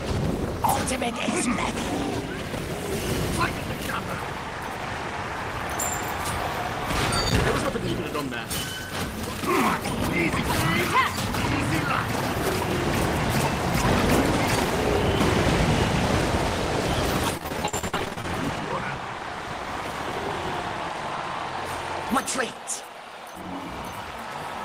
Ultimate is ready! There was nothing you could have done there. My retreat!